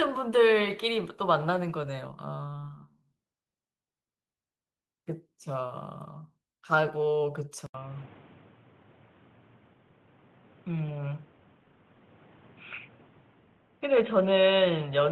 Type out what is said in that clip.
분들끼리 또 만나는 거네요. 아, 그쵸. 가고, 그쵸. 음. 근데 저는